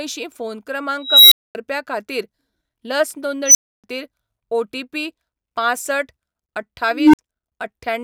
phone क्रमांक वापरप्या खातीर लस नोंदणी खातीर ओ टी पी पांसठ अठ्ठावीस अठ्याण्णव